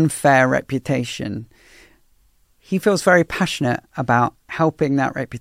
unfair reputation. He feels very passionate about helping that